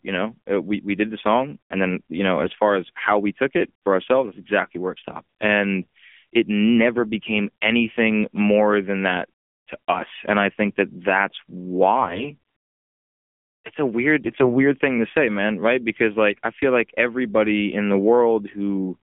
You know, it, uh, we we did the song, and then you know, as far as how we took it for ourselves, that's exactly where it stopped, and it never became anything more than that to us. And I think that that's why it's a weird it's a weird thing to say man right because like i feel like everybody in the world who